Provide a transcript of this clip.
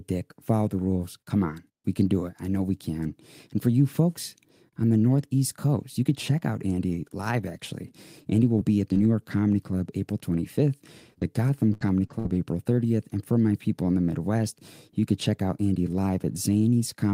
dick. Follow the rules. Come on. We can do it. I know we can. And for you folks on the Northeast Coast, you could check out Andy live, actually. Andy will be at the New York Comedy Club April 25th, the Gotham Comedy Club April 30th, and for my people in the Midwest, you could check out Andy live at Zanies Comedy